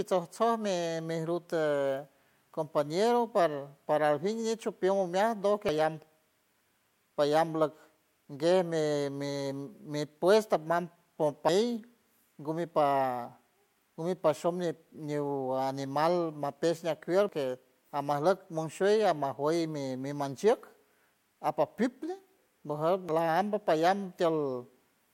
soy mi mi rute compañero par para jimi micho chupiom umiaw dog gue payam payam lok gue mi mi mipuesta mam pum pamey gumi pa gumi pashowle ñiu animal mapes macriar porque amarlok munshiold amar jueir mi mi manchiek apa piple mojieur lajambo payam tiold